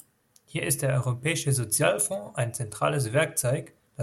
Hier ist der Europäische Sozialfonds ein zentrales Werkzeug,